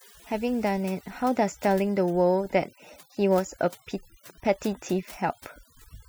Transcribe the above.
having done IT how does telling the world that he was A P petty thief help